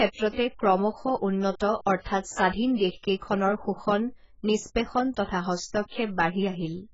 ক্ষেত্ৰতে ক্ৰমশঃ উন্নত অৰ্থাৎ স্বাধীন দেশকেইখনৰ শোষণ নিস্পেষণ তথা হস্তক্ষেপ বাঢ়ি আহিল